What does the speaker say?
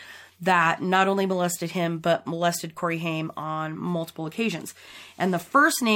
that not only molested him, but molested Corey Haim on multiple occasions. And the first name